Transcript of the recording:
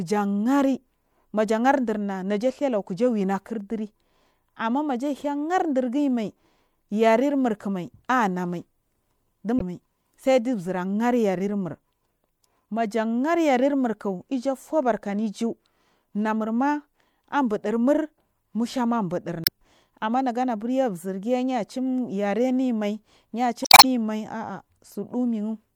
kija hari maja hardima naja he laugu kiya wunakir diri amms maja heing ghadirgimai yarermurknai anamai. Dimura idirikmai tsaidu zir aghayare nur maja gheyeremurk ja fubarka anu iju nanurma abudi umur mushama anbudurds amin managinu zirgiya yachimai yeremimai yecremimai yecimargimimai.